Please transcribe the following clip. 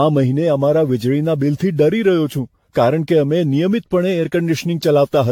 આ મહિને અમારા વીજળીના બિલથી ડરી રહ્યો છું, કારણ કે અમે નિયમિતપણે એર કન્ડીશનીંગ ચલાવતા